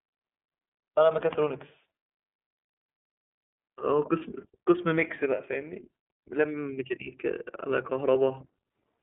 انا ميكاترونكس اه قسم قسم ميكس بقى فاهمني لم ميكانيكا على كهرباء